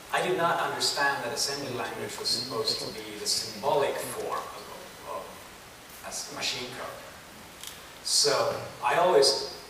I did not understand that assembly language was supposed to be the symbolic form of, of, of machine code. So I always